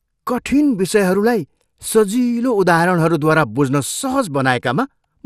कठिन विषयहरूलाई सजिलो उदाहरणहरूद्वारा बुझ्न सहज बनाएकामा